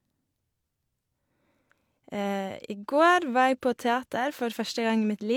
I går var jeg på teater for første gang i mitt